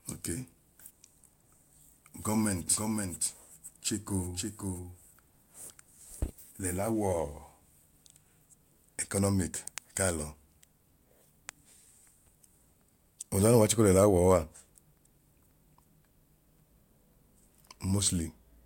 Okay, gọmẹnt chikoo lẹla wọọ ẹconomic k'alọ. Ọda noo ya nuwa chiko lẹla wọọa mostly